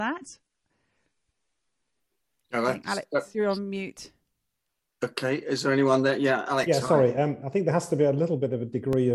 that? No, Alex, that's... Uh, you're on mute. Okay, is there anyone there? Yeah, Alex. Yeah, sorry. Um, I think there has to be a little bit of a degree